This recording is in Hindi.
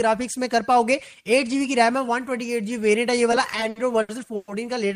ग्राफिक्स में कर पाओगे एट की रैम है 128GB वेरिएंट है ये वाला एंड्रॉइड वर्जन फोर्टीन का